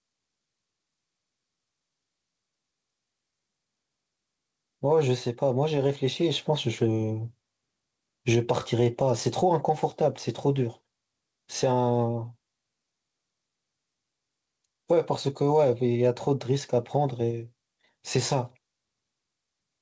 Moi, je sais pas. Moi, j'ai réfléchi et je pense que je je partirai pas. C'est trop inconfortable, c'est trop dur. C'est un ouais parce que ouais, il y a trop de risques à prendre et c'est ça.